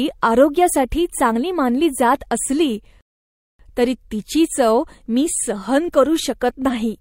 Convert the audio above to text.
आरोग्यासाठी चांगली मानली जात असली तरी तिची चव मी सहन करू शकत नाही.